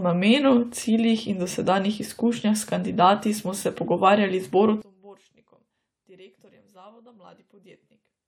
namenu, ciljih in dosedanjih izkušnjah s kandidati smo se pogovarjali z Borutom Borštnikom, direktorjem Zavoda mladi podjetnik.